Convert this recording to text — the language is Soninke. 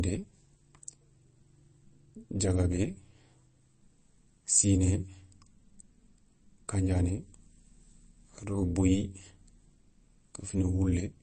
diagabé, siné, kandiané, ado boyi kéfini woulé,